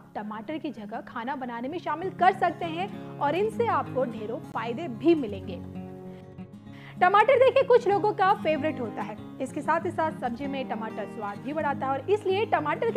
टमाटर की जगह खाना बनाने में शामिल कर सकते हैं और इनसे आपको ढेरों फायदे भी मिलेंगे टमाटर देखिए कुछ लोगों का फेवरेट होता है इसके साथ ही साथ सब्जी में टमाटर स्वाद भी बढ़ाता है और इसलिए टमाटर